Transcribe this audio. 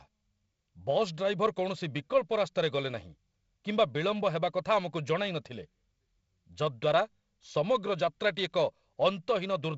bus driver କୌଣସି ବିକଳ୍ପ ରାସ୍ତାରେ ଗଲେନାହିଁ କିମ୍ବା ବିଳମ୍ବ ହେବା କଥା ଆମକୁ ଜଣାଇନଥିଲେ, ଯଦ୍ୱାରା ସମଗ୍ର ଯାତ୍ରାଟି ଏକ ଅନ୍ତହୀନ